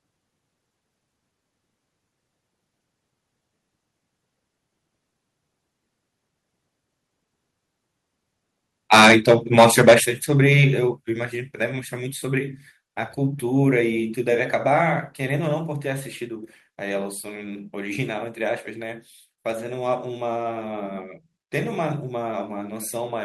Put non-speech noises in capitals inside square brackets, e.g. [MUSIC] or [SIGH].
Ah, então mostra bastante sobre, eu imagino que deve mostrar muito sobre a cultura e tu deve acabar, querendo ou não, por ter assistido a Yellowstone [LAUGHS] original, entre aspas, né? Fazendo uma, uma- tendo uma, uma, uma noção maior